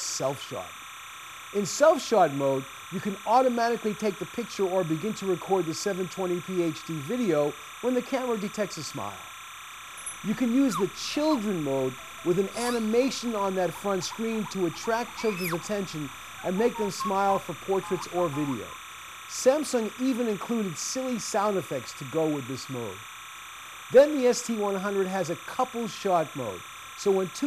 self-shot. In self-shot mode, you can automatically take the picture or begin to record the 720p HD video when the camera detects a smile. You can use the children mode with an animation on that front screen to attract children's attention and make them smile for portraits or video. Samsung even included silly sound effects to go with this mode. Then the ST100 has a couple shot mode, so when two